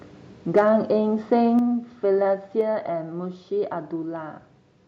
Gan Eng Seng Finlayson and Munshi Abdullah